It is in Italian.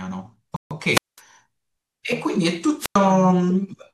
Ok? E quindi è tutto,